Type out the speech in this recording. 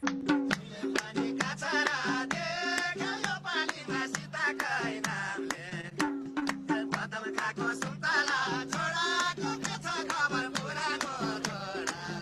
खाएको सुन्तला